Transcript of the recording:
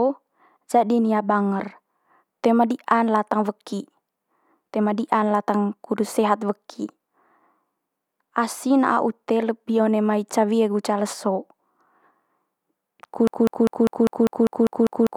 jadi'n hia banger, toe ma di'an latang weki, toe ma di'an latang kudu sehat weki. Asi na'a ute lebi one mai ca wie gu ca leso, kut